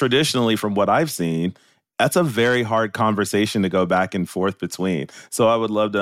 traditionally, from what I've seen, that's a very hard conversation to go back and forth between. So I would love to